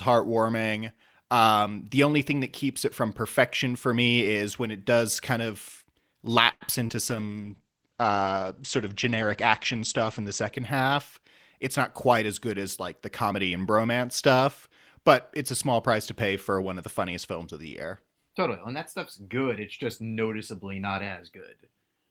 heartwarming. Um, the only thing that keeps it from perfection for me is when it does kind of lapse into some uh, sort of generic action stuff in the second half it's not quite as good as like the comedy and bromance stuff, but it's a small price to pay for one of the funniest films of the year. Totally, and that stuff's good. It's just noticeably not as good.